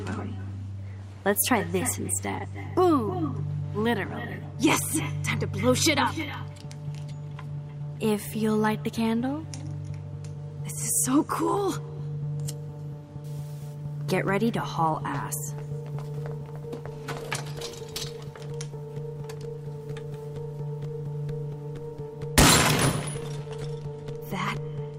Chloe. Let's try this instead. Boom! Literally. Yes! Time to blow shit up! If you'll light the candle. This is so cool! Get ready to haul ass.